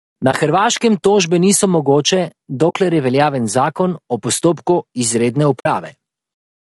Na Hrvaškem tožbe niso mogoče, dokler je veljaven zakon o postopku izredne uprave.